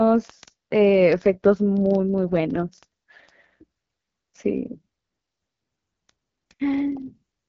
unos eh, efectos muy, muy buenos. Sí.